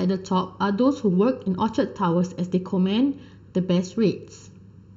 at the top are those who work in Orchard Towers as they command the best rates